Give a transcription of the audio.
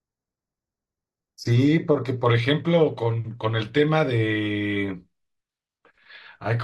Sí, porque por ejemplo, con, con el tema de, ay,